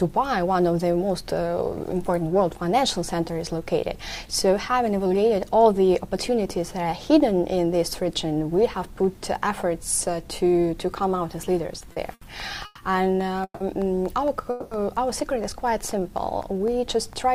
Dubai, one of the most uh, important world financial center, is located. So, having evaluated all the opportunities that are hidden in this region, we have put uh, efforts to to come out as leaders there. And um, our our secret is quite simple. We just try to create